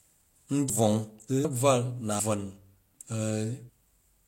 n bvwong na̱bvwak na bvwon